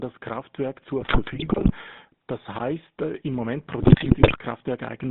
das Kraftwerk zur Verfügung. Das heißt, äh, im Moment produziert dieses Kraftwerk eigentlich